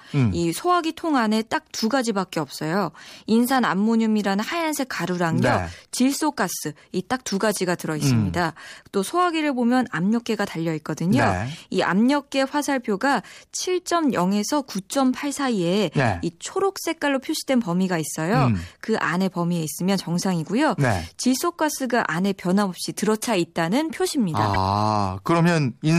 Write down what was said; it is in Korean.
음. 이 소화기 통 안에 딱 두 가지밖에 없어요. 인산 암모늄이라는 하얀색 가루랑요 네. 질소 가스 이 딱 두 가지가 들어 있습니다. 음. 또 소화기를 보면 압력계가 달려 있거든요. 네. 이 압력계 화살표가 7.0에서 9.8 사이에 이 초록 색깔로 표시된 범위가 있어요. 음. 그안에 범위에 있으면 정상이고요. 네. 질소 가스가 안 안에 변함없이 들어차 있다는 표시입니다. 아, 그러면